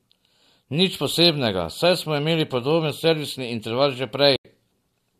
Nič posebnega, saj smo imeli podoben servisni interval že prej.